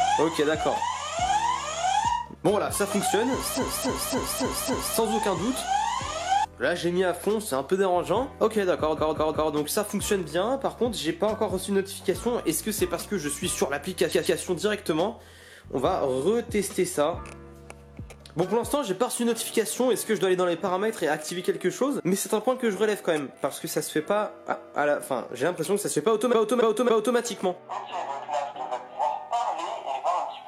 ok, d'accord. Bon, voilà, ça fonctionne, sans aucun doute. Là, j'ai mis à fond, c'est un peu dérangeant. Ok, d'accord, donc ça fonctionne bien. Par contre, j'ai pas encore reçu une notification. Est-ce que c'est parce que je suis sur l'application directement On va retester ça. Bon pour l'instant j'ai pas reçu une notification, est-ce que je dois aller dans les paramètres et activer quelque chose Mais c'est un point que je relève quand même, parce que ça se fait pas à la... Enfin j'ai l'impression que ça se fait pas automatiquement.